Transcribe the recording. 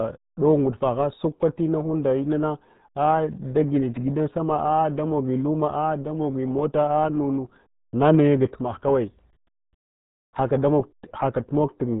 dawu ngudfagha sukkatinughun da inana ah’ daginne gidan sama ah’ damogi hima ah’ damogi mota ah’ da nunu naye gatmagh kawai haka ɗamog